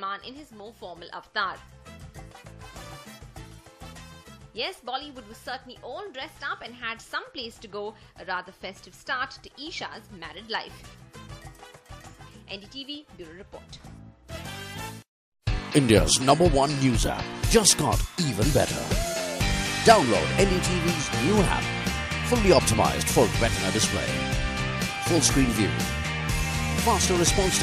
in his more formal avatar. Yes, Bollywood was certainly all dressed up and had some place to go, a rather festive start to Esha's married life. NDTV Bureau Report. India's number one news app just got even better. Download NDTV's new app, fully optimized for retina display, full screen view, faster response